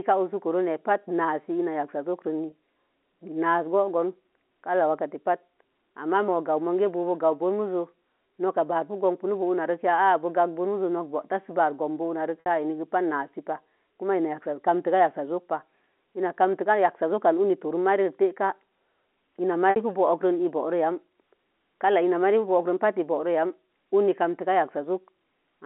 ika uzo̱ko ronz sə ɓətə ina yaksə jokone', nasə go̱o̱gon ka la wagete pat. Ama mu'u ganwu bo̱omuzo noka ba'ar pu gonz nərek kii. A'a nok butə sə ba'arpu go̱o̱konez kii ianei batə nasə pa. Katinka yasa'a zo̱o̱kə pə. ina kantinka yaksa jokan ukii kamtə yaksa. Joko ma reri temka. Ina ipu bo̱o̱ ron kon i bo̱o̱ ya'am ka'a ina marei pi puroken i boro ya'am. Ui nə kamtə ka yaksə jokə.